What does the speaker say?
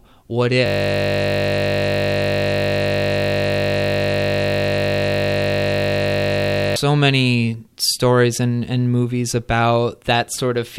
what if many stories and, and movies about that sort of